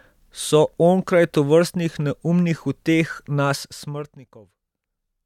So onkraj tovrstnih neumnih uteh nas smrtnikov.